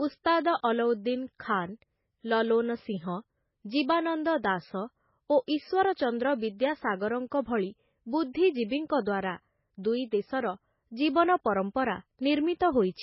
ଉସ୍ତାଦ ଅଲଉଦ୍ଦୀନ ଖାନ୍‌, ଲଲୋନ ସିଂହ, ଜୀବାନନ୍ଦ ଦାସ ଓ ଈଶ୍ୱରଚନ୍ଦ୍ର ବିଦ୍ୟାସାଗରଙ୍କ ଭଳି ବୁଦ୍ଧିଜୀବୀଙ୍କ ଦ୍ୱାରା ଦୁଇ ଦେଶର ଜୀବନପରମ୍ପରା ନିର୍ମିତ ହୋଇଛି